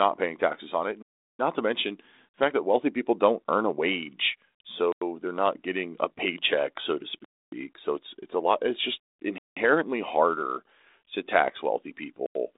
not paying taxes on it. Not to mention the fact that wealthy people don't earn a wage, so they're not getting a paycheck, so to speak. So it's it's a lot. It's just inherently harder to tax wealthy people